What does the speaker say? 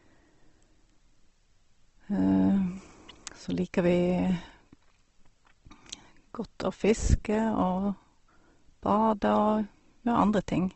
Så liker vi godt å fiske og bade og gjøre andre ting.